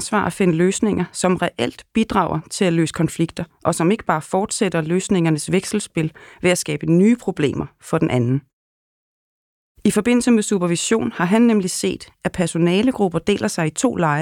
ansvar at finde løsninger, som reelt bidrager til at løse konflikter, og som ikke bare fortsætter løsningernes vekselspil ved at skabe nye problemer for den anden. I forbindelse med supervision har han nemlig set, at personalegrupper deler sig i to lejre,